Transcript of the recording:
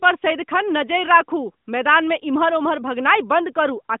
पर सदिखन नजरि राखू! मैदानमे एमहर ओमहर भगनाइ बन्द करू आ